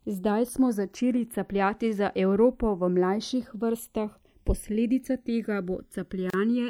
Zdaj smo začeli capljati za Evropo v mlajših vrstah, posledica tega bo capljanje